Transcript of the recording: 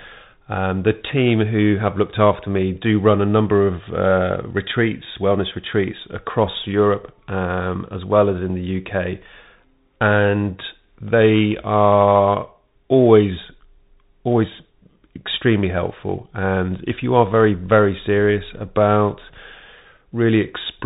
Um, the team who have looked after me do run a number of uh, retreats, wellness retreats across Europe um, as well as in the UK. And they are always, always extremely helpful. And if you are very, very serious about really